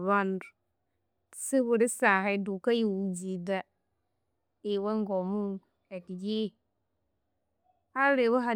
abandu. Sibuli saha indi wukayighunzira iwengomundu eyihi. Aliwe